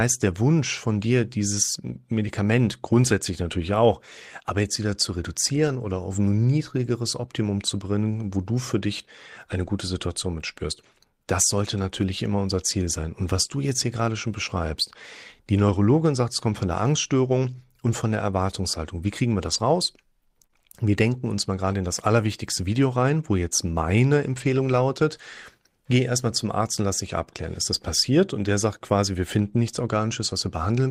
heißt, der Wunsch von dir, dieses Medikament grundsätzlich natürlich auch, aber jetzt wieder zu reduzieren oder auf ein niedrigeres Optimum zu bringen, wo du für dich eine gute Situation mitspürst. Das sollte natürlich immer unser Ziel sein. Und was du jetzt hier gerade schon beschreibst, die Neurologin sagt, es kommt von der Angststörung und von der Erwartungshaltung. Wie kriegen wir das raus? Wir denken uns mal gerade in das allerwichtigste Video rein, wo jetzt meine Empfehlung lautet geh erstmal zum Arzt und lass dich abklären. Ist das passiert? Und der sagt quasi, wir finden nichts Organisches, was wir behandeln